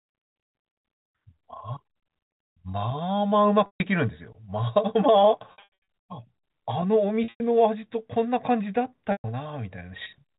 まあ、まあまあうまできるんですよ。まあまあ、ああのお店の味とこんな感じだったよな、みたいな。し